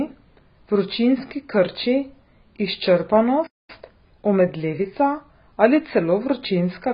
vročinski krči, izčrpanost, omedlevica ali celo vročinska